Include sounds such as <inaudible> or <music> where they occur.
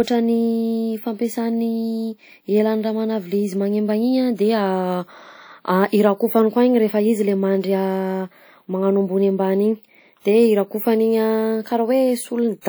Ankoatran'ny fampiasan'ny helan'ny ramanavy le izy magnembana igny a de <hesitation> hirakofany koa igny rehefa izy le mandry <hesitation> magnano ambony ambany igny, de hirakofany igny a karaha hoe solon'ny